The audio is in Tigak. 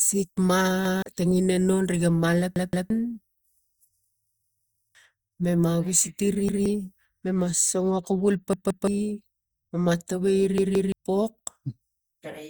sik ma tangin na ro mala pen mem ma visit tiri mema songo kuvul pari moma tavai re pok.